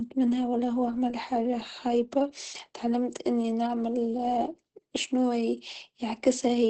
منها و لا هو عمل حاجه خايبا تعلمت أني نعمل شنوا يعكسها هي